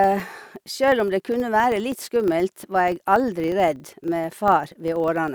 Sjøl om det kunne være litt skummelt, var jeg aldri redd med far ved årene.